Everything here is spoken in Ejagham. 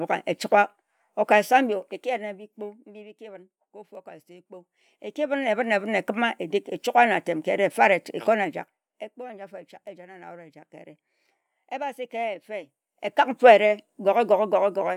Okabarisua na ofu bikpo. Oki yen bikpo mbi biki bin ka ofu okabarisua bikpo. Ekibin ehbin ekima edik echugha na atem ka erica efare ekuna ehjak. Ekpo anji ejenna na wut ka erica. Ebhasi ka eya efe, ekak nfo erica guhe guhe,